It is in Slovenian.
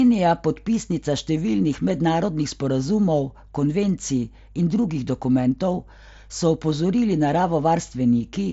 podpisnica številnih mednarodnih sporazumov, konvencij in drugih dokumentov, so opozorili naravovarstveniki,